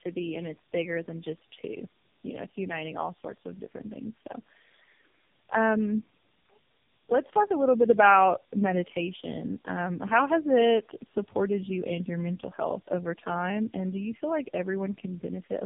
to be, and it's bigger than just two. You know, it's uniting all sorts of different things. So, um, let's talk a little bit about meditation. Um, how has it supported you and your mental health over time? And do you feel like everyone can benefit a